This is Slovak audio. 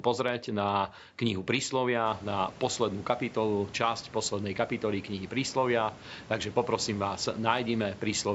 pozrieť na knihu Príslovia, na poslednú kapitolu, časť poslednej kapitoly knihy Príslovia. Takže poprosím vás, nájdime Príslovie